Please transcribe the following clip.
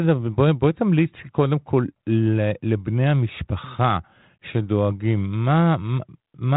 בואי, בואי תמליצי קודם כל לבני המשפחה שדואגים, מה, מה,